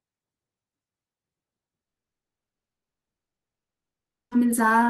economizar.